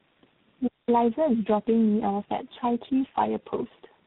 Eliza is dropping me off at Chai Chee Fire Post